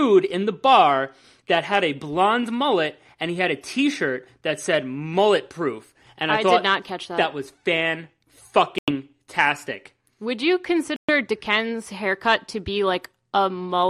dude in the bar that had a blonde mullet and he had a t-shirt that said mullet proof. And I, I thought did not catch that. That was fan fucking tastic. Would you consider Deken's haircut to be like a mullet